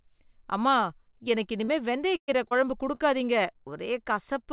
அம்மா எனக்கு இனிமே வெந்தயக்கீரை குழம்பு குடுக்காதீங்க, ஒரே கசப்பு.